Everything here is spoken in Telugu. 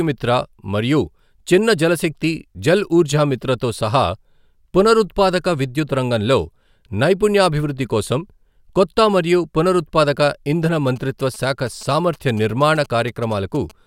వాయుమిత్ర మరియు చిన్న జలశక్తి జల్ఊర్జామిత్ర తో సహా పునరుత్పాదక విద్యుత్ రంగంలో నైపుణ్యాభివృద్ధి కోసం కొత్త మరియు పునరుత్పాదక ఇంధన మంత్రిత్వ శాఖ సామర్థ్య నిర్మాణ కార్యక్రమాలకు